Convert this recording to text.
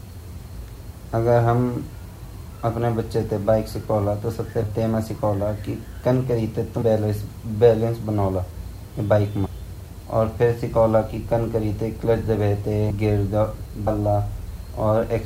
पहली ता मै आपा बच्चा ते जब बाइक चलोंड सिखोलू वैसे पहली मै वेते बैलेंस बनोंड सिखोलू अर बैलेंस बनोंडा बाद वेते ट्रैफिक रुला बारा बातोलु की ट्रैफिक रूल कन ची मतलब